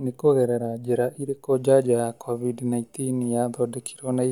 Nĩ kũgerera njĩra ĩrĩkũ njanjo ya Covid-19 yathondekirwo